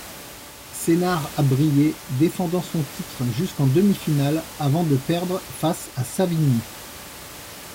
Sénart a brillé, défendant son titre jusqu'en demi-finale avant de perdre face à Savigny.